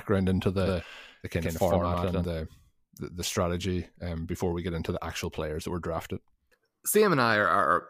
background into the the kind of format and the the, the strategy um, before we get into the actual players that were drafted. Sam and I are, are